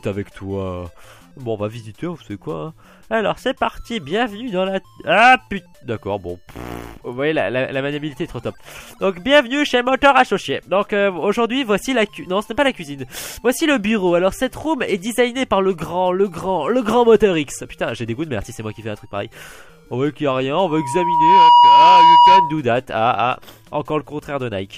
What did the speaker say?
est avec toi. Bon, va bah, visiter vous savez quoi hein. Alors, c'est parti, bienvenue dans la... Ah, putain D'accord, bon. vous voyez, la, maniabilité est trop top. Donc, bienvenue chez Moteur Associé. Donc, euh, aujourd'hui, voici la cu... Non, ce n'est pas la cuisine. Voici le bureau. Alors, cette room est designée par le grand, le grand, le grand Moteur X. Putain, j'ai des goûts de si c'est moi qui fais un truc pareil. Ah on voit qu'il n'y a rien, on va examiner. Hein. Ah, you can do that. Ah, ah. Encore le contraire de Nike.